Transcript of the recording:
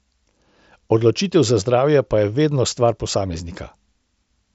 Odločitev za zdravje pa je vedno stvar posameznika.